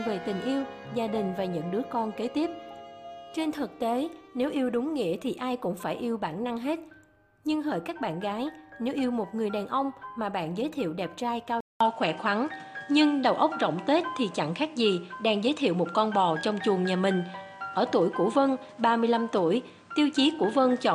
về tình yêu, gia đình và những đứa con kế tiếp. Trên thực tế, nếu yêu đúng nghĩa thì ai cũng phải yêu bản năng hết. Nhưng hỡi các bạn gái, nếu yêu một người đàn ông mà bạn giới thiệu đẹp trai cao to khỏe khoắn, nhưng đầu óc rộng tết thì chẳng khác gì đang giới thiệu một con bò trong chuồng nhà mình. Ở tuổi của Vân, 35 tuổi, tiêu chí của Vân chọn